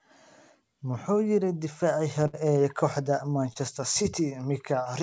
Muxuu yiri daaficii hore ee kooxda Manchester City Micah